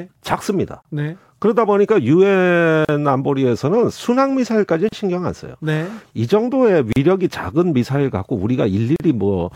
작습니다. 네. 그러다 보니까 유엔 안보리에서는 순항 미사일까지 신경 안 써요. 네. 이 정도의 위력이 작은 미사일 갖고 우리가 일일이 뭐